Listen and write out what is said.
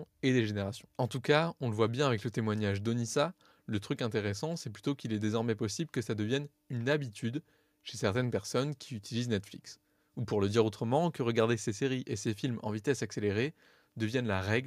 et des générations. En tout cas, on le voit bien avec le témoignage d'Onissa, le truc intéressant, c'est plutôt qu'il est désormais possible que ça devienne une habitude chez certaines personnes qui utilisent Netflix. Ou pour le dire autrement, que regarder ces séries et ces films en vitesse accélérée devienne la règle